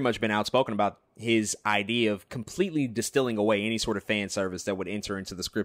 much been outspoken about his idea of completely distilling away any sort of fan service that would enter into the scripts